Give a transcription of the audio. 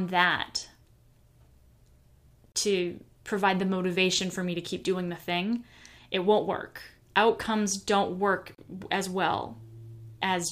that to provide the motivation for me to keep doing the thing, it won't work. Outcomes don't work as well as